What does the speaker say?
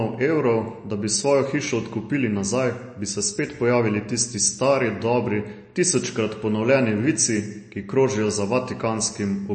evrov, da bi svojo hišo odkupili nazaj, bi se spet pojavili tisti stari, dobri, tisočkrat ponovljeni vici, ki krožijo za vatikanskim